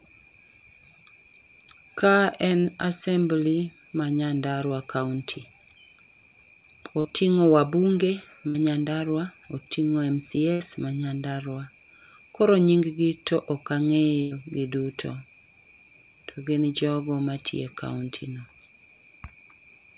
ka en assembly ma Nyandarua kaunti. Oting'o wabunge ma nyandarua, oting'o MCAs ma Nyandarua kaunti . Koro nying gi to ok ang'eyo giduto to gin jogo matiyo e kaunti no